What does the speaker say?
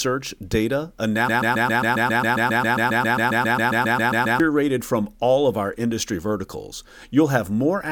research, data, analysis, curated from all of our industry verticals, you'll have more